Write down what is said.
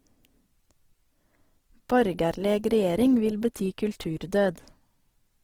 Borgarleg regjering vil bety kulturdød.